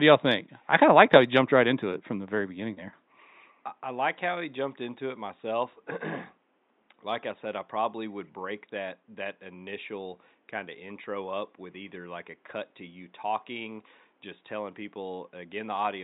do y'all think? I kind of liked how he jumped right into it from the very beginning there. I, like how he jumped into it myself. like I said, I probably would break that that initial kind of intro up with either like a cut to you talking, just telling people again the audio